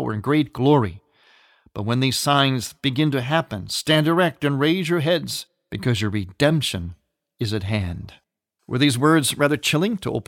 and great glory. But when these signs begin to happen, stand erect and raise your heads, because your redemption is at hand. Were these words rather chilling to open